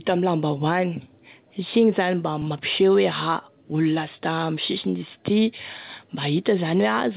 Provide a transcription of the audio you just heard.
amin'ny lambahoany, satria igny zany mba mampiseho hoe a olo lasta amigny sisiny izy ty, mba hita zany hoe a